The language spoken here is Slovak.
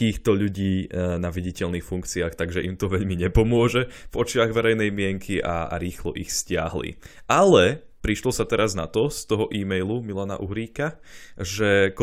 takýchto ľudí eh, na viditeľných funkciách, takže im to veľmi nepomôže v očiach verejnej mienky a, a rýchlo ich stiahli. Ale prišlo sa teraz na to z toho e-mailu Milana Uhríka, že